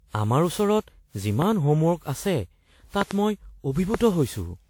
আমাৰ ওচৰত যিমান হোমৱৰ্ক আছে তাত মই অভিভূত হৈছোঁ।